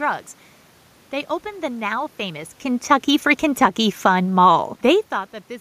drugs. They opened the now famous Kentucky for Kentucky Fun Mall. They thought that this